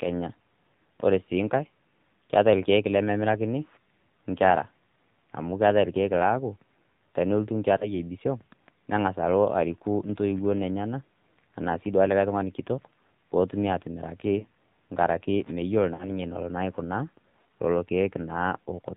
Kenya. Ore sii enkai, keatai ilkeek lemeemirakini inkera, amu keatai ilkeek naa keaku, tenelotu enkerai eibisiong', neng'as alo ariku inttoiwuo enyena, anaa sii duo olikai tung'ani kitok, pee etumi aatimiraki, enkaraki meyiolo naa ninye eneiko naa ninye aikunaa lelo keek naa eokoto,